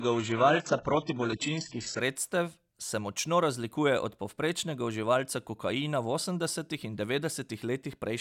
uživalca protibolečinskih sredstev se močno razlikuje od povprečnega uživalca kokaina v osemdesetih in devetdesetih letih